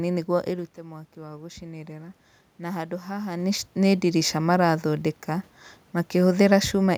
nĩguo ĩrute mwaki wa gũcinĩrĩra, na handũ haha nĩ ndirica marathondeka makĩhũthĩra cuma